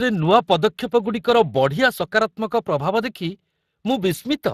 ନୂଆ ପଦକ୍ଷେପଗୁଡ଼ିକର ବଢ଼ିଆ ସକାରାତ୍ମକ ପ୍ରଭାବ ଦେଖି ମୁଁ ବିସ୍ମିତ।